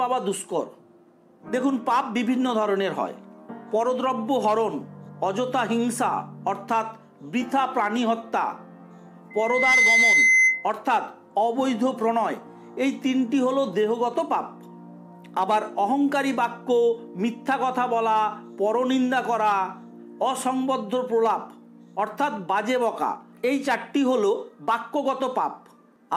পাওয়া দুষ্কর দেখুন পাপ বিভিন্ন ধরনের হয় পরদ্রব্য হরণ অযথা হিংসা অর্থাৎ বৃথা প্রাণী হত্যা পরদার গমন অর্থাৎ অবৈধ প্রণয় এই তিনটি হলো দেহগত পাপ আবার অহংকারী বাক্য মিথ্যা কথা বলা পরনিন্দা করা অসংবদ্ধ প্রলাপ অর্থাৎ বাজে বকা এই চারটি হলো বাক্যগত পাপ